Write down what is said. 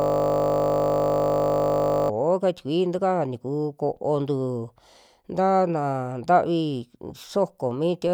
koo'ka tikui taka ntikuu ko'ontu nta naa ntavi soko mi tie